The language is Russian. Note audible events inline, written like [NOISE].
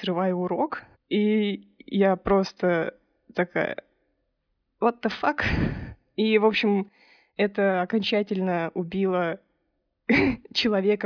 срываю урок. И я просто такая «What the fuck?» [LAUGHS] И, в общем, это окончательно убило [LAUGHS] человека